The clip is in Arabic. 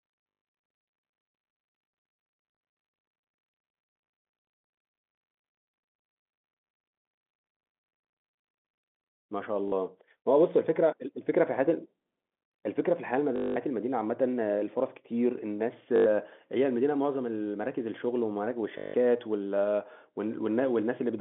ما شاء الله ما هو بص الفكره الفكره في حياه الفكره في الحياه المد... حياه المدينه عامه آه، الفرص كتير الناس آه، هي المدينه معظم المراكز الشغل ومراكز والشركات وال... آه، وال... والنا- والناس اللي